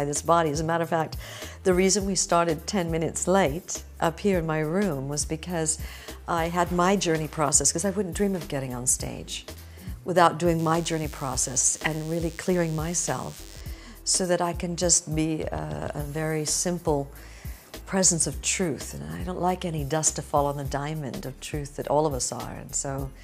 this body. As a matter of fact, the reason we started 10 minutes late up here in my room was because I had my journey process, because I wouldn't dream of getting on stage without doing my journey process and really clearing myself so that I can just be a, a very simple presence of truth. And I don't like any dust to fall on the diamond of truth that all of us are. And so,